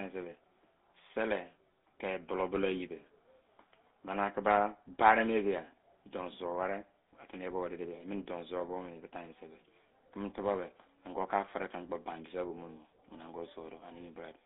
bebe sele ke bulo belo eyibe bani ake ba barime bia donzuo wari akene yobo meridebia emene donzuobuo mune tansebe tubo be anqo aprekeme kpo be bain bise yo bo mu nake ango zuobo aniemi bra be